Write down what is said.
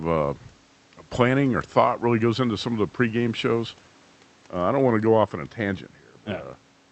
Uh, planning or thought really goes into some of the pregame shows. Uh, I don't want to go off on a tangent here, but yeah. Uh,